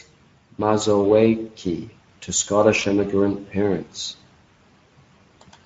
Mazowiecki, to Scottish immigrant parents.